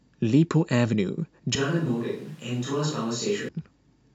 Li Po Avenue Jalan Noordin and Tuas Power Station